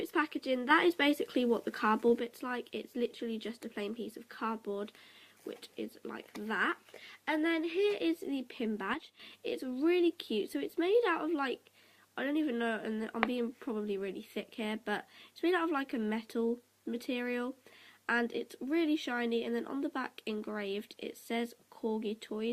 its packaging, that is basically what the cardboard bit's like. It's literally just a plain piece of cardboard which is like that. And then here is the pin badge. It's really cute. So it's made out of like I don't even know, and I'm being probably really thick here, but it's made out of like a metal material and it's really shiny and then on the back engraved it says Corgi Toys